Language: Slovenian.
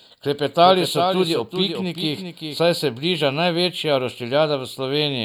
Klepetali so tudi o piknikih, saj se bliža največja roštiljada v Sloveniji!